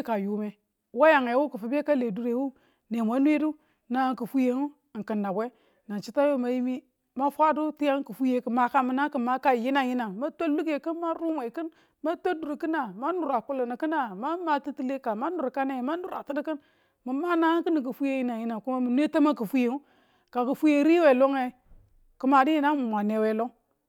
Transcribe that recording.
lo